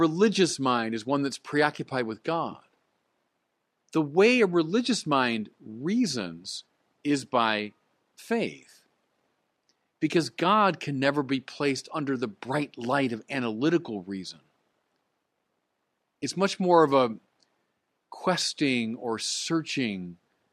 religious mind is one that's preoccupied with God. The way a religious mind reasons is by faith. Because God can never be placed under the bright light of analytical reason. It's much more of a questing or searching